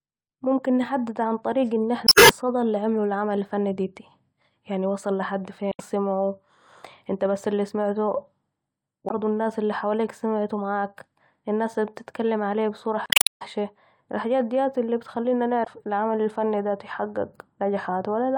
ممكن نحدد عن طريق أن إحنا الصدي الي عملوا العمل الفني داتي يعني وصل لحد فين سمعوا؟ أنت بس الي سمعتوا بردوا الناس الي حوليك سمعتوا معاك؟ الناس بتتكلم عليه بصورة ولا بصورة وحشه ، الحجات دي الي بتخلينا نعرف ، الحجات دياتي الي بتخلينا نعرف العمل الفني ديتي حقق نجحات ولا